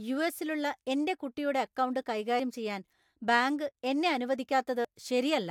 യു.എസ്സിലുള്ള എന്‍റെ കുട്ടിയുടെ അക്കൗണ്ട് കൈകാര്യം ചെയ്യാൻ ബാങ്ക് എന്നെ അനുവദിക്കാത്തത് ശരിയല്ല.